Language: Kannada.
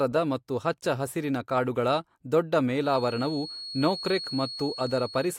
ಮತ್ತು ಹಚ್ಚ ಹಸಿರಿನ ಕಾಡುಗಳ ದೊಡ್ಡ ಮೇಲಾವರಣವು ನೋಕ್ರೆಕ್ ಮತ್ತು ಅದರ